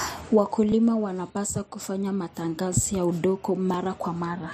Wakulima wanapaswa kufanya matengenezo ya udongo mara kwa mara.